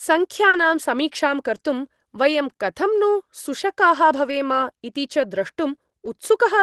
सङ्ख्यानां समीक्षां कर्तुं, वयं कथं नु सुशकाः भवेम इति च द्रष्टुं उत्सुकः